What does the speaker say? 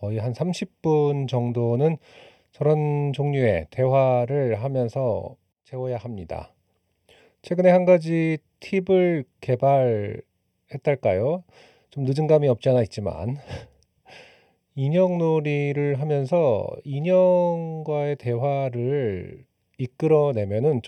거의 한 30분 정도는 저런 종류의 대화를 하면서 채워야 합니다. 최근에 한 가지 팁을 개발 했달까요? 좀 늦은 감이 없지 않아 있지만 인형놀이를 하면서 인형과의 대화를 이끌어내면은